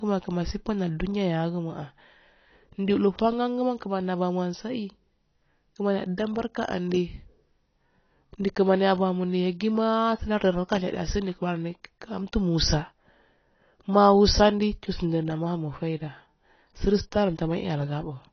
kinaniya ardeanbarka'andi ndi kimaniya yabungi yagimaasulardu. kashadiya sundi kimaniya yabungi yagimaasulardidu kashidiya sundi kimaniyatukamusa mawusandi gusendinda mabamo faida, sirsatidowa ma'iyalu gan'o